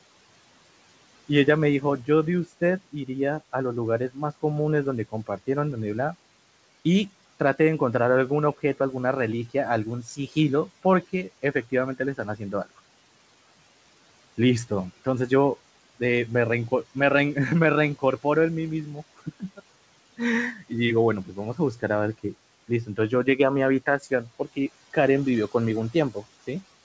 Y ella me dijo, yo de usted iría a los lugares más comunes donde compartieron, donde bla, y trate de encontrar algún objeto, alguna reliquia, algún sigilo, porque efectivamente le están haciendo algo. Listo. Entonces yo eh, me reinco- me rein- me reincorporo en mí mismo Y yo digo, bueno, pues vamos a buscar a ver qué. Listo, entonces yo llegué a mi habitación porque Karen vivió conmigo un tiempo, ¿sí?